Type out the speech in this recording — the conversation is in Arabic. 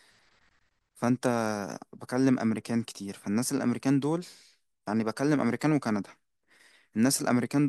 فأنت بكلم أمريكان كتير فالناس الأمريكان دول يعني بكلم أمريكان وكندا الناس الامريكان